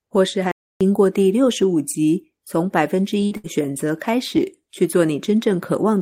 或是还听过第六十五集。从百分之一的选择开始，去做你真正渴望